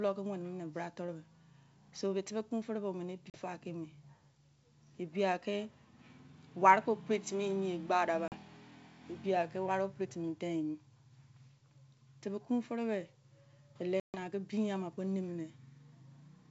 bulor ke wene mune bra turu be so be tebe kun fere be omene ebi fa kemi. ebiya ke ware ku pire timi emi ya gbade bubra. ebiya ke ware ke pretimi dein mi tebe kun here be, elem na ke bin yama kpo neimune.